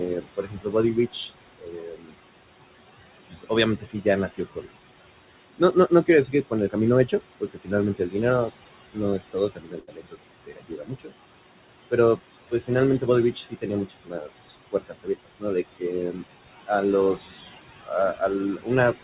por ejemplo, Body Rich, em, pues obviamente sí ya nació con. No, no, no quiero decir que con el camino hecho, porque finalmente el dinero no es todo, también el talento te ayuda mucho. Pero pues finalmente Body Rich sí tenía muchas más puertas abiertas, ¿no? De que mm, a los. a, una cuarta